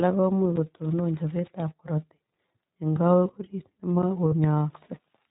alaak komuuch kotonon chopeet ap korotik eng kowek oriit nemakonyaaksei.